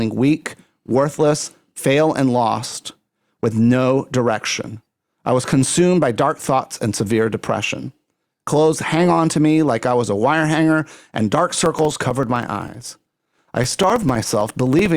weak, worthless, fail, and lost with no direction. I was consumed by dark thoughts and severe depression. Clothes hang on to me like I was a wire hanger, and dark circles covered my eyes. I starved myself, believing